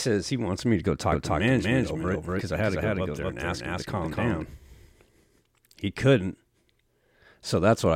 says he wants me to go talk to management over it because I had to go up there and ask him to calm down. He couldn't. So that's what I